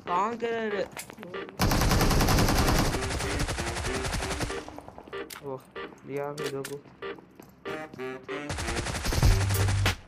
conqueror वो लिया मेरे को